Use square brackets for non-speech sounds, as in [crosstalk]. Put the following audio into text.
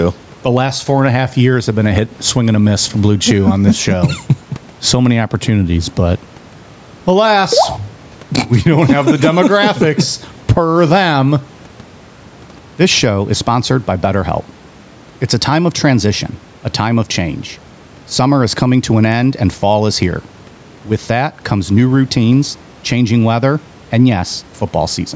the last four and a half years have been a hit, swing and a miss from Blue Chew on this show. [laughs] so many opportunities, but alas, we don't have the demographics per them. This show is sponsored by BetterHelp. It's a time of transition, a time of change. Summer is coming to an end and fall is here. With that comes new routines, changing weather, and yes, football season.